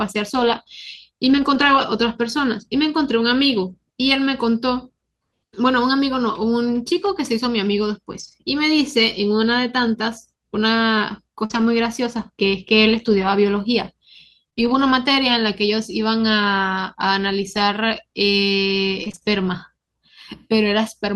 pasear sola. y me encontraba otras personas y me encontré un amigo y él me contó, bueno, un amigo no, un chico que se hizo mi amigo después y me dice en una de tantas una cosa muy graciosa que es que él estudiaba biología y hubo una materia en la que ellos iban a, a analizar eh, esperma, pero era esperma